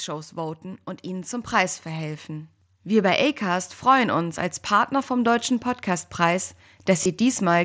voten und ihnen zum Preis verhelfen. Wir bei ACAST freuen uns als Partner vom Deutschen Podcastpreis, dass ihr diesmal